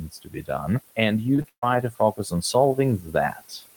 needs to be done and you try to focus on solving that.